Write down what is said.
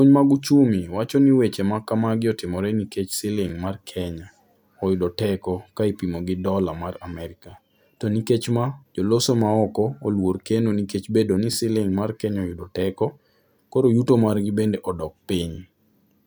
mag uchumi wacho ni weche ma ka magi otimore nikech siling mar Kenya oyudo teko ka ipimo gi dola mar America. To nikech ma joloso maoko oluor keno nikech bedo ni siling mar Kenya oyudo teko koro yuto margi bende odok piny.